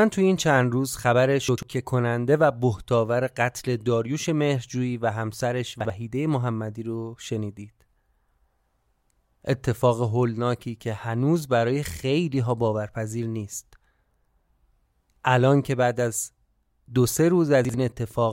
تو این چند روز خبر شوکه کننده و بهتاور قتل داریوش مهرجویی و همسرش وحیده محمدی رو شنیدید اتفاق هولناکی که هنوز برای خیلی ها باورپذیر نیست الان که بعد از دو سه روز از این اتفاق